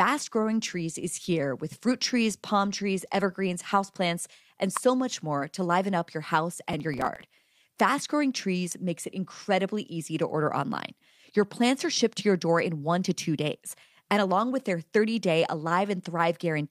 Fast Growing Trees is here with fruit trees, palm trees, evergreens, houseplants, and so much more to liven up your house and your yard. Fast Growing Trees makes it incredibly easy to order online. Your plants are shipped to your door in one to two days. And along with their 30 day Alive and Thrive